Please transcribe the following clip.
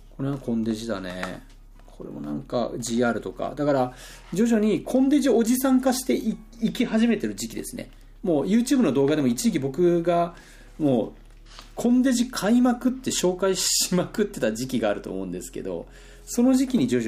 これはコンデジだね。これもなんか GR とか。だから、徐々にコンデジおじさん化していき始めてる時期ですね。もう YouTube の動画でも一時期僕がもうコンデジ買いまくって紹介しまくってた時期があると思うんですけど、その時期に徐々